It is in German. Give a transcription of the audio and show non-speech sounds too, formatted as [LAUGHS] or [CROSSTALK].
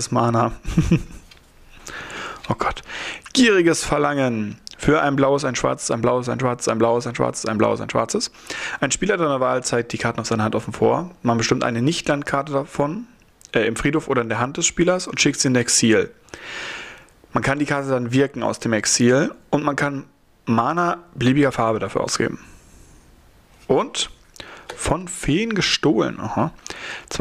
Mana. [LAUGHS] oh Gott gieriges Verlangen für ein blaues, ein schwarzes, ein blaues, ein schwarzes, ein blaues, ein schwarzes, ein blaues, ein schwarzes. Ein Spieler deiner Wahl zeigt die Karten auf seiner Hand offen vor. Man bestimmt eine Nicht-Landkarte davon äh, im Friedhof oder in der Hand des Spielers und schickt sie in Exil. Man kann die Karte dann wirken aus dem Exil und man kann Mana beliebiger Farbe dafür ausgeben. Und von Feen gestohlen. Aha. Zwei